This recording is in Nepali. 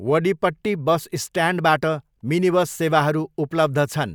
वडिपट्टी बस स्ट्यान्डबाट मिनिबस सेवाहरू उपलब्ध छन्।